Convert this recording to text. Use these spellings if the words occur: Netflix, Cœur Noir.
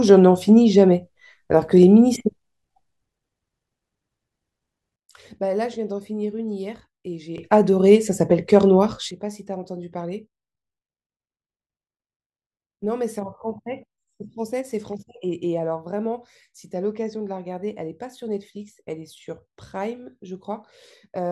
je n'en finis jamais. Alors que les mini-séries, Bah, là, je viens d'en finir une hier et j'ai adoré. Ça s'appelle Cœur Noir. Je sais pas si tu as entendu parler. Non, mais c'est en français. C'est français, c'est français. Et, et alors, vraiment, si tu as l'occasion de la regarder, elle n'est pas sur Netflix, elle est sur Prime, je crois,